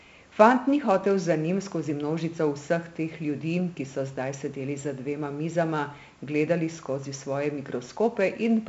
Fant ni hotel za njim skozi množico vseh teh ljudi, ki so zdaj sedeli za dvema mizama, gledali skozi svoje mikroskope in